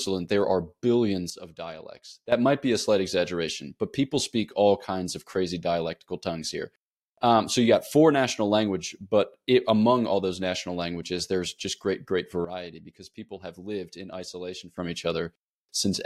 there are billions of dialects. That might be a slight exaggeration, but people speak all kinds of crazy dialectical tongues here. Um, so you got four national language, but it, among all those national languages, there's just great great variety because people have lived in isolation from each other since